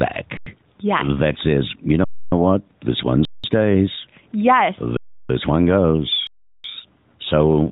feedback. Yes. That says, you know what? This one stays. Yes. This one goes. So